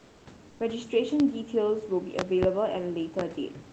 registration details will be available at a later date